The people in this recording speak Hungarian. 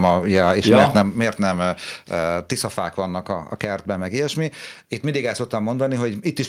ja, és ja. miért nem, miért nem uh, tiszafák vannak a, a kertben, meg ilyesmi. Itt mindig ezt szoktam mondani, hogy itt is